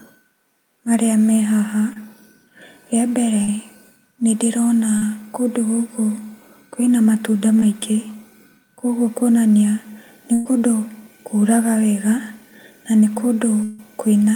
marĩa me haha, rĩambere nĩndĩrona kũndũ gũkũ kwĩna matunda maingĩ kwoguo kuonania nĩ kũndũ kuraga wega na nĩ kũndũ kwĩna